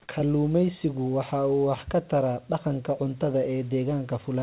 Kalluumaysigu waxa uu wax ka taraa dhaqanka cuntada ee degaanka Fulani.